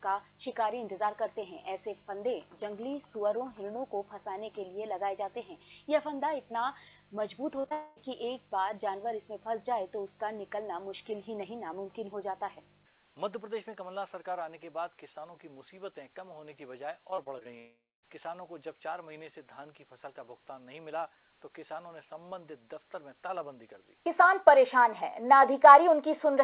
शिकारी इंतजार करते हैं ऐसे फंदे जंगली सुअरों हिरणों को फंसाने के लिए लगाए जाते हैं यह फंदा इतना मजबूत होता कि एक बार जानवर इसमें फंस जाए तो उसका निकलना मुश्किल ही नहीं नामुमकिन हो जाता है मध्य प्रदेश में कमलनाथ सरकार आने के बाद किसानों की मुसीबतें कम होने की बजाय और बढ़ गई किसानों को जब चार महीने से धान की फसल का भुगतान नहीं मिला तो किसानों ने संबंधित दफ्तर में तालाबंदी कर दी किसान परेशान है न अधिकारी उनकी सुन